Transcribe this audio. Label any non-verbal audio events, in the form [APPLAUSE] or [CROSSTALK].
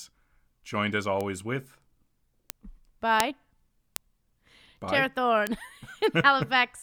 joined as always with. Bye. Bye. Tara Thorne in [LAUGHS] Halifax,